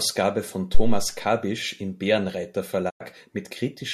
Neuausgabe von Thomas Kabisch im Bärenreiter-Verlag mit kritischen